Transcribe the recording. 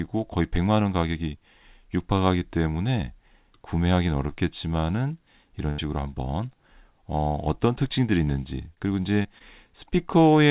거의 100만원 가격이 육박하기 때문에 구매하기는 어렵겠지만은 이런 식으로 한번 어, 어떤 특징들이 있는지 그리고 이제 스피커의